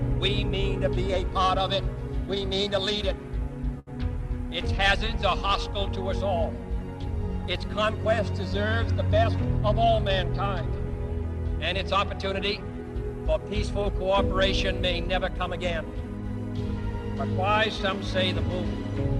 We mean to be a part of it. We mean to lead it. Its hazards are hostile to us all. Its conquest deserves the best of all mankind. And its opportunity for peaceful cooperation may never come again. But why, some say, the moon?